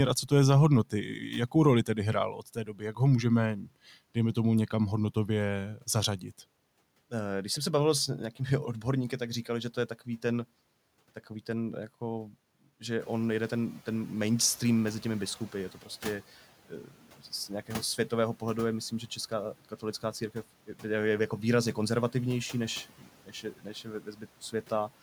a co to je za hodnoty. Jakou roli tedy hrál od té doby? Jak ho můžeme, dejme tomu, někam hodnotově zařadit? Eh, když jsem se bavil s nějakými odborníky, tak říkali, že to je takový ten, takový ten jako že on jede ten, ten mainstream mezi těmi biskupy. Je to prostě eh, z nějakého světového pohledu je, myslím, že česká katolická církev je jako výrazně konzervativnější než, než, než ve zbytku světa